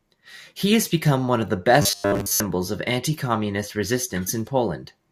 He has become one of the best-known symbols of anti-communist resistance in Poland.